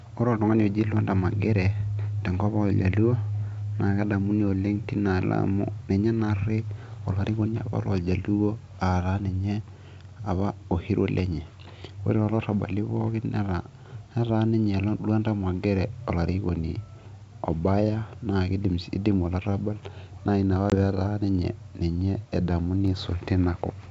ore oltung'ani oji lwanda magere tenkop oljaluo naa kedamuni oleng tinaalo amu ninye naarri olarikoni apa looljaluo aataa ninye apa o hero lenye ore toolarrabali pookin netaa ninye lwanda magere olarikoni obaya naa kidimu olarrabal naa ina apa peetaa ninye ninye edamuni aisul tinakop.